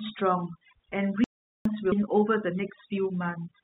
strong and refunds will in over the next few months